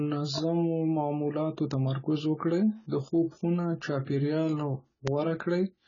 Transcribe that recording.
منظمو معمولاتو تمرکز وکړئ، د خوب خونه چاپیریال غوره کړئ،